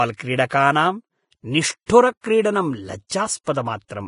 फ़ुट्बाल्क्रीडकानाम् निष्ठुरक्रीडनं लज्जास्पदमात्रम्